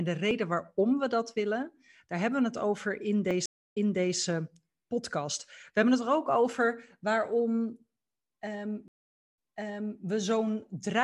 de reden waarom we dat willen, daar hebben we het over in deze podcast. We hebben het er ook over waarom um, we zo'n